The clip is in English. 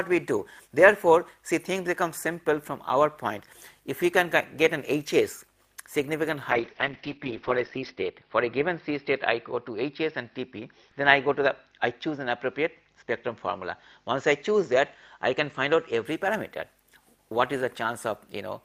we do. Therefore, see things become simple from our point. If we can get an HS, significant height and TP for a sea state, for a given sea state I go to HS and TP, then I go to the, I choose an appropriate spectrum formula. Once I choose that, I can find out every parameter. What is the chance of you know